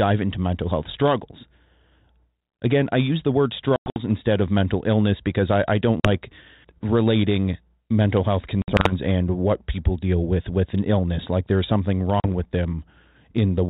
dive into mental health struggles. Again, I use the word struggles instead of mental illness because I, I don't like relating mental health concerns and what people deal with with an illness. Like there's something wrong with them in the